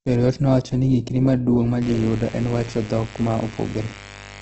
Cheruiyot nowacho ni ngikri maduong majiyudo en wacho dhokma opogore